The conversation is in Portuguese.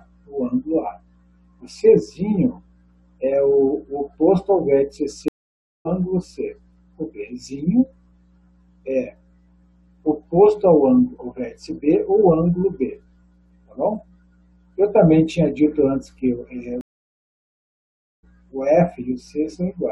o ângulo A. O Czinho é o, oposto ao vértice C ângulo C. O Bzinho é oposto ao ângulo, ao vértice B ou ângulo B, tá bom? Eu também tinha dito antes que é, o F e o C são iguais,